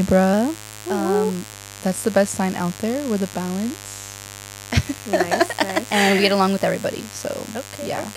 Libra. Um, that's the best sign out there with a balance. nice, nice. And we get along with everybody. So okay, yeah.